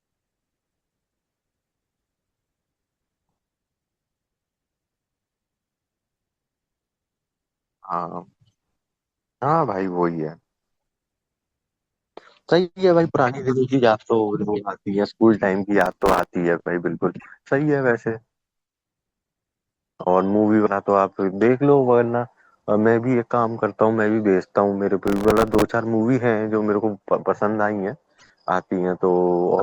हाँ हाँ भाई वही है सही है भाई पुरानी दिनों की याद तो वो आती है स्कूल टाइम की याद तो आती है भाई बिल्कुल सही है वैसे और मूवी वगैरह तो आप देख लो वरना अ, मैं भी एक काम करता हूँ मैं भी भेजता हूँ मेरे पे भी मतलब दो चार मूवी हैं जो मेरे को प- पसंद आई हैं आती हैं तो